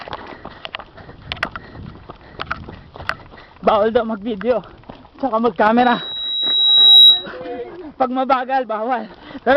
Bawal daw mag-video tsaka mag-camera. Pag mabagal, bawal. Pero